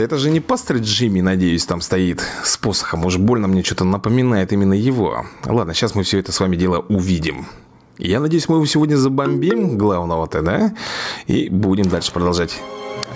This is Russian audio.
это же не пастор Джимми, надеюсь, там стоит с посохом. Уж больно мне что-то напоминает именно его. Ладно, сейчас мы все это с вами дело увидим. Я надеюсь, мы его сегодня забомбим, главного-то, да? И будем дальше продолжать